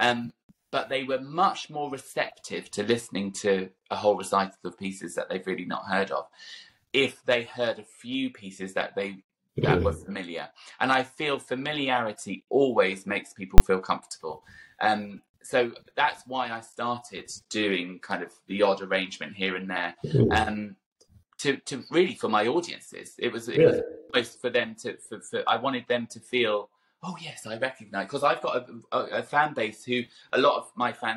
Um, but they were much more receptive to listening to a whole recital of pieces that they've really not heard of if they heard a few pieces that they that were familiar. And I feel familiarity always makes people feel comfortable. Um, so that's why I started doing kind of the odd arrangement here and there, hmm. um, to to really for my audiences. It was it was for them to for, for, I wanted them to feel oh yes I recognise because I've got a, a, a fan base who a lot of my fans